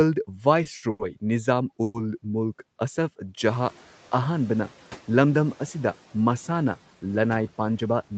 ꯚꯥꯏꯁꯔꯣꯏ ꯅꯤꯖꯥꯝ ꯎꯜ ꯃꯨꯜꯛ ꯑꯁꯐ ꯖꯍꯥꯍ ꯑꯍꯥꯟꯕꯅ ꯂꯝꯗꯝ ꯑꯁꯤꯗ ꯃꯁꯥꯅ ꯂꯅꯥꯏ ꯄꯥꯟꯖꯕ